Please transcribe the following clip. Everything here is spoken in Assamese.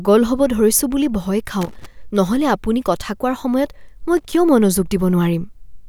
পাগল হ'ব ধৰিছোঁ বুলি ভয় খাওঁ নহ'লে আপুনি কথা কোৱাৰ সময়ত মই কিয় মনোযোগ দিব নোৱাৰিম?